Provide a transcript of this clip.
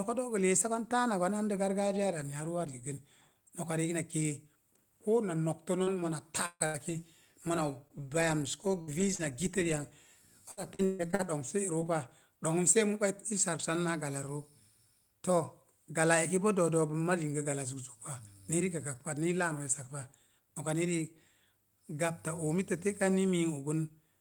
Do̱ka do̱ gə leesa gwan taana gwan andə gargaajiyarə anni a ruu a ri'gən. Noka riik ina kee, koo na nogtə non mona ta'ak gala ki, mona og bayamə ko viiz na gitə ri'ang, o̱ra pin eki kaa ɗong se roo pa, ɗomum se mu'ka i sarəksan naa galaa rook. To, galaa eki boo do̱o̱ do̱o̱ maz yingə gala zuzuk pa, ni rikak pa, ni i laan we̱e̱s ak pa. No̱ka ni riik, gapta oomittə te ka ni mii ogun,